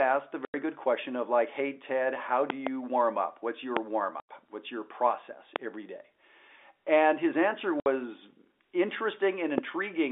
asked the very good question of, like, hey, Ted, how do you warm up? What's your warm up? What's your process every day? And his answer was interesting and intriguing.